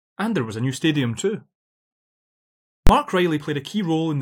And there was a new stadium too. Mark Riley played a key role in the